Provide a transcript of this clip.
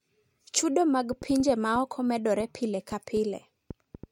Chudo mag pinje maoko medore pile ka pile.